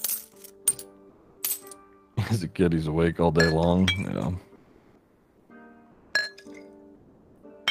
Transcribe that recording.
He's a kid. He's awake all day long. Yeah.